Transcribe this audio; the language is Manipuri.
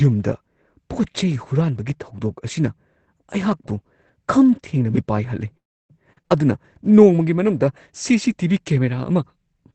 ꯌꯨꯝꯗ ꯄꯣꯠ-ꯆꯩ ꯍꯨꯔꯥꯟꯕꯒꯤ ꯊꯧꯗꯣꯛ ꯑꯁꯤꯅ ꯑꯩꯍꯥꯛꯄꯨ ꯈꯝ ꯊꯦꯡꯅ ꯃꯤꯄꯥꯏꯍꯜꯂꯦ ꯑꯗꯨꯅ ꯅꯣꯡꯃꯒꯤ ꯃꯅꯨꯡꯗ C. C. T. V. Camera ꯑꯃ